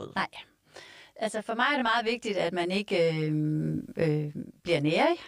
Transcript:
Nej, Altså for mig er det meget vigtigt, at man ikke øh, øh, bliver nærig.